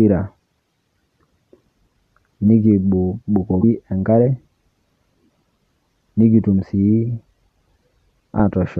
nikibukoki enkare nikitum sii aatoshorr